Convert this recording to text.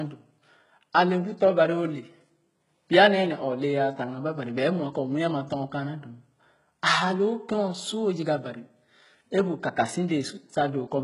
dum a le bu tɔ Baṅ o le pya nee le a taagah ba Baṅ bu kaka